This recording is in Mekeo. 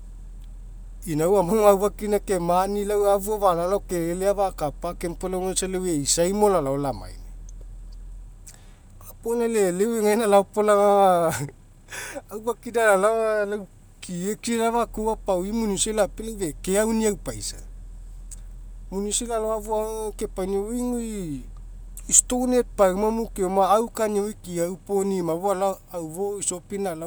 inau amau aga aufakina kemani'i lau afugao falalao kelele ao afakapa keoma puo lau aga isa lau eisai mo lalao lamaimai. Gapuo lau gaina e'eleuai gaina laopolaga aufakina lalao aga lau kiekie lau afakuau apaoi muni'isai lapea aga lau feke auniau paisa muni'isai lalao afuagao gai aga kepaininau oi aga oi stone head paumamu keonia au kaniauai keauponi'ima fou alao aufo isopina alao